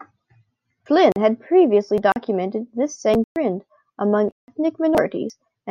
Flynn had previously documented this same trend among ethnic minorities